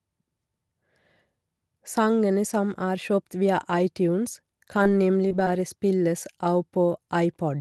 Sangene som er kjøpt via iTunes, kan nemlig bare spilles av på iPod.